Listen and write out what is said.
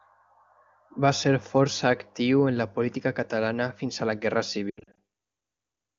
Va ser força actiu en la política catalana fins a la guerra civil.